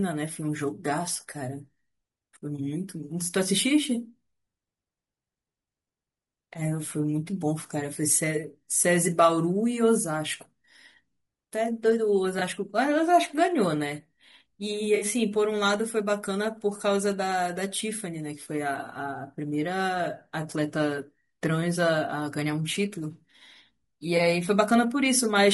né? Foi um jogaço, cara. Foi muito bom. Tu assististe? É, foi muito bom, cara. Foi Ce- SESI Bauru e Osasco. Até doido, o Osasco, ah, o Osasco ganhou, né? E, assim, por um lado foi bacana por causa da, da Tiffany, né? Que foi a, a primeira atleta trans a, a ganhar um título. E aí foi bacana por isso, mas